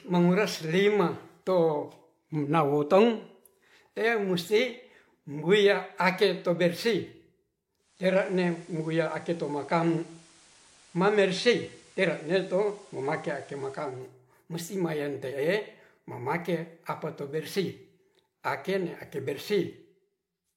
manguras lima to munawotong teu mussi buiya ake to bersih tere ne muguya ake to makam mambersih tera me to maka ake makamu musti mayan te'e mamake apato bersih akene ake bersih